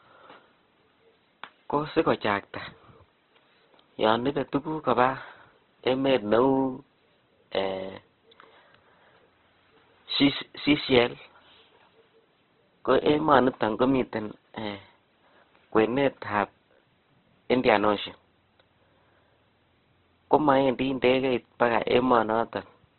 ko sigochakta yon ibe tuguk koba emet neu Sichelle ko emonito komiten ee kwenetab Indian Ocean. Komawendi ngegeit pagaemonoto